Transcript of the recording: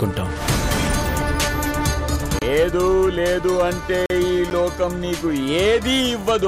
లేదు లేదు అంటే ఈ లోకం నీకు ఏది ఇవ్వదు